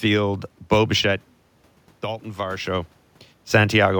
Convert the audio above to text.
Merrifield, Bo Bichette, Dalton Varsho, Santiago